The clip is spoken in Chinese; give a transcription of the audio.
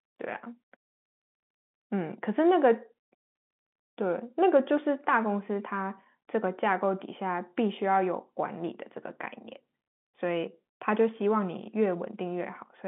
对啊，嗯，可是那个对那个就是大公司它这个架构底下必须要有管理的这个概念，所以他就希望你越稳定越好，所